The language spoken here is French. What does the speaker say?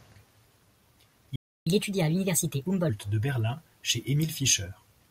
Il étudia à l'Université Humboldt de Berlin chez Emil Fischer.